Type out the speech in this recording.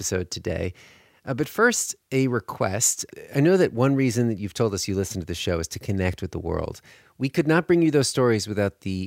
episode today. Uh, but first, a request. I know that one reason that you've told us you listen to the show is to connect with the world. We could not bring you those stories without the